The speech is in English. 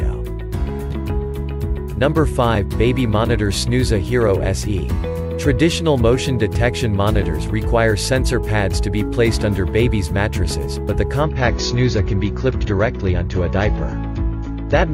Number 5 Baby Monitor Snuza Hero SE. Traditional motion detection monitors require sensor pads to be placed under babies' mattresses, but the compact Snuza can be clipped directly onto a diaper. That